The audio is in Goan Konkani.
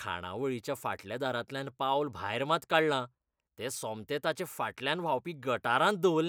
खाणावळीच्या फाटल्या दारांतल्यान पावल भायर मात काडलां, तें सोमतें ताचे फाटल्यान व्हांवपी गटारांत दवरलें.